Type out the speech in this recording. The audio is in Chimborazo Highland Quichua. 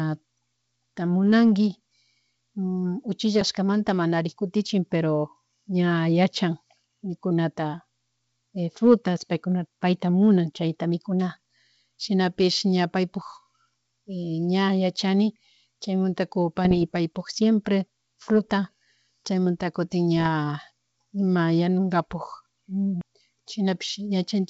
mikunata munangui uchilla kashkamanta manarik kutichin pero ña yachan mikunata e furtas paukuna, paita munan chauyta mikuna shinapish paypuk ña yachani chaymunta kupani paypuk siempre fruta chaymuntaka kutin ña ima yanungapuk, shinapish yachanchik